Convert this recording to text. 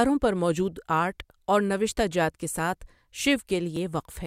پر موجود آرٹ اور نوشتہ جات کے ساتھ، شیو کے لئے وقف